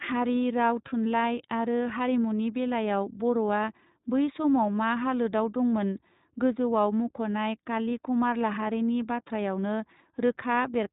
हारि राव थुनलाइ आरो हारिमुनि बेलायाव बर आ बै समाव मा हालोदआव दंमोन गोजौआव मुंख नाय काली कुमार लाहारिनि बाथ्रायावनो रोखा